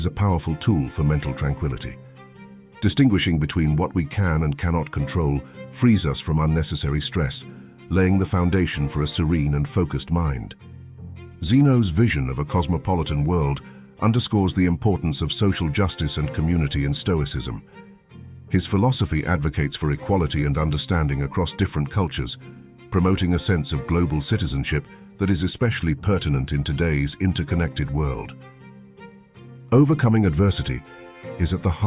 a powerful tool for mental tranquility. Distinguishing between what we can and cannot control frees us from unnecessary stress, laying the foundation for a serene and focused mind. Zeno's vision of a cosmopolitan world underscores the importance of social justice and community in Stoicism. His philosophy advocates for equality and understanding across different cultures, promoting a sense of global citizenship that is especially pertinent in today's interconnected world. Overcoming adversity is at the